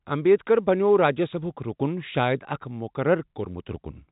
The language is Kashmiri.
امبیدکر بنٛیٚوو راجیہ سبھُک رُکن، شایَد اکھ مُقرر کوٚرمُت رُکن۔